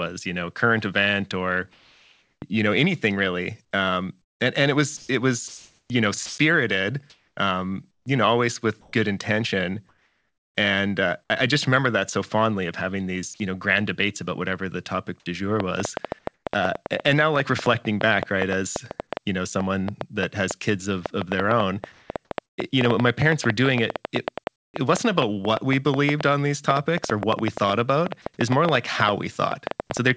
was, you know, current event or, you know, anything really. Um, and and it was it was you know spirited, um, you know, always with good intention. And uh, I, just remember that so fondly of having these, you know, grand debates about whatever the topic du jour was. Uh, and now, like reflecting back, right, as you know, someone that has kids of of their own, you know, what my parents were doing it, it it wasn't about what we believed on these topics or what we thought about. Is more like how we thought. And so they're teaching